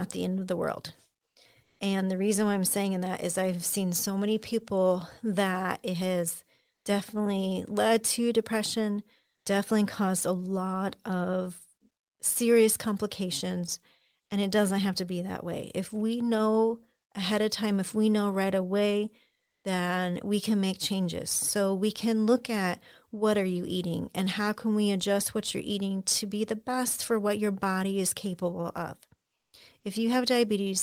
the end of the world. And the reason why I'm saying that is I've seen so many people that it has definitely led to depression, definitely caused a lot of serious complications and it doesn't have to be that way. If we know ahead of time, if we know right away, then we can make changes. So we can look at what are you eating and how can we adjust what you're eating to be the best for what your body is capable of. If you have diabetes,